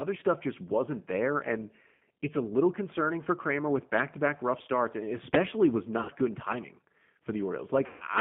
other stuff just wasn't there. And it's a little concerning for Kremer with back to back rough starts, and it especially was not good timing for the Orioles. Like, I'm